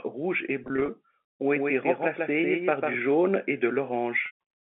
rouge et bleu ont été remplacées par du jaune et de l'orange.